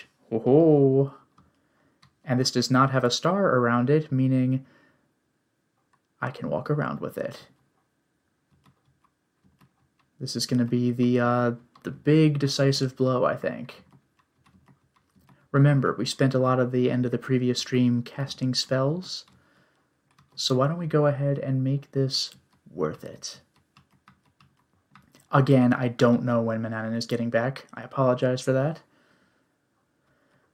Whoa and this does not have a star around it, meaning I can walk around with it. This is going to be the, uh, the big decisive blow, I think. Remember, we spent a lot of the end of the previous stream casting spells, so why don't we go ahead and make this worth it. Again, I don't know when Manannan is getting back. I apologize for that.